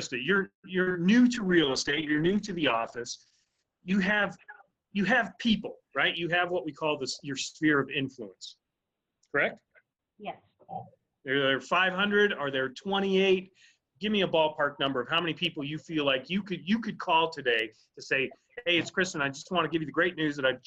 Krista. You're you're new to real estate. You're new to the office. You have you have people, right? You have what we call this your sphere of influence, correct? Yes. Are there 500? Are there 28? Give me a ballpark number of how many people you feel like you could you could call today to say, "Hey, it's Kristen. I just want to give you the great news that I've